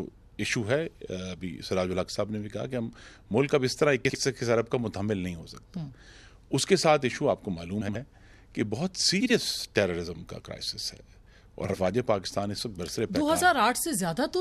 Issue है अभी सराजुल हक साहब ने भी कहा कि हम मुल्क अब इस तरह इक्कीस इक्कीस अरब का मुतमिल नहीं हो सकता हम्म। उसके साथ इशू आपको मालूम है कि बहुत सीरियस टेररिज्म का क्राइसिस है और अफवाज पाकिस्तान इस वक्त बरसरे दो हज़ार आठ से ज़्यादा तो